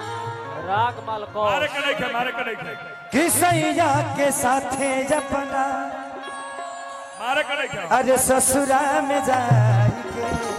राग माल को अरे कने के मारे कने कि सैया के साथे जपना मारे करे क्या अरे ससुरा में जाई के